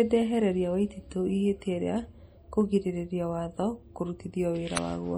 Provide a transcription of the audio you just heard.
ndĩehereirie Waititu ihĩtia rĩa kũgirĩrĩria watho kũrutithio wĩra waguo.